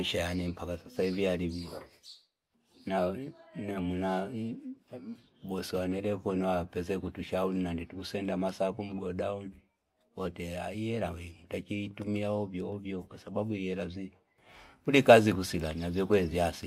ya anempaka saasafi ya ribi vya. Nenemu na bosi wa anerefuna, pese kutusha uni nani tusenda masa upuko ya dawdi. Wote hiyera wiku. Mutakini itumia hobi hobi wiko. Saba buhi hiyera zinja. Kuhuli kazi ku sila niya. Zipo yezi ya